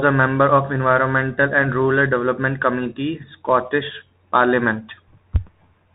a member of the Environment and Rural Development Committee Scottish Parliament.